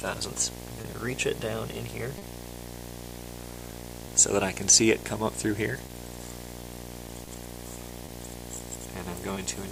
thousandths, I'm going to reach it down in here so that I can see it come up through here. And I'm going to